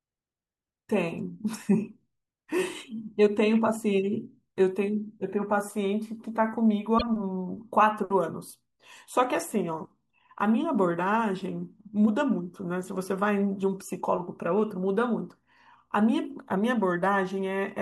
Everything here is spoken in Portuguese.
Tem. Eu tenho paciente, eu tenho, eu tenho paciente que está comigo hum, quatro anos. Só que assim, ó, a minha abordagem muda muito, né? Se você vai de um psicólogo para outro, muda muito. A minha, a minha abordagem é, é